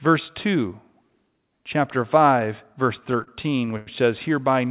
verse 2, chapter 5, verse 13, which says, Hereby